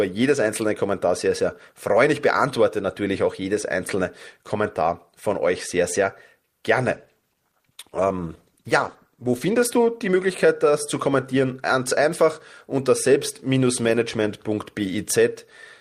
jedes einzelne Kommentar sehr, sehr freuen. Ich beantworte natürlich auch jedes einzelne Kommentar von euch sehr, sehr gerne. Ähm, ja, wo findest du die Möglichkeit, das zu kommentieren? Ganz einfach unter selbst-management.biz